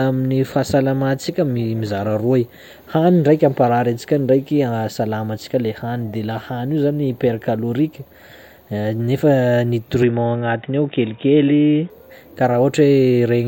amin'ny fahasalamantsika mi- mizara roa i: hany ndraiky hamparary antsika, ndraiky hahasalama antsika le hany de laha hany io zany hypercalorique nefa nutriment agnatiny ao kelikely, karaha ohatry hoe regny